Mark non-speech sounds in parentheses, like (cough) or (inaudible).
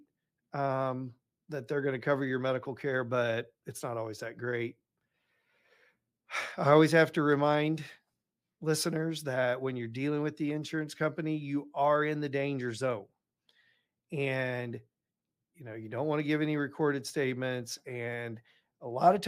um, that they're going to cover your medical care, but it's not always that great. (sighs) I always have to remind listeners that when you're dealing with the insurance company, you are in the danger zone. And you know, you don't want to give any recorded statements and a lot of